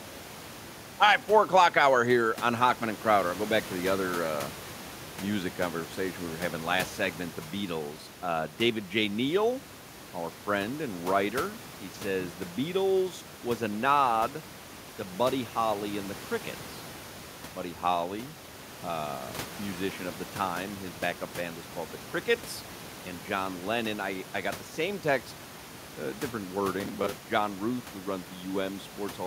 All right, four o'clock hour here on Hochman and Crowder. I'll go back to the other uh, music conversation we were having last segment, the Beatles. Uh, David J. Neal, our friend and writer, he mm-hmm. says the Beatles was a nod to Buddy Holly and the Crickets. Buddy Holly, uh, musician of the time, his backup band was called the Crickets, and John Lennon. I, I got the same text uh, different wording, but John Ruth, who runs the UM Sports Hall